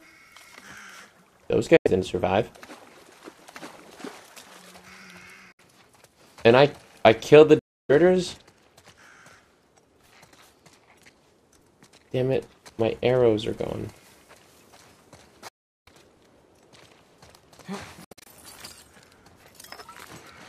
Those guys didn't survive. And I I killed the deserters? Damn it, my arrows are gone.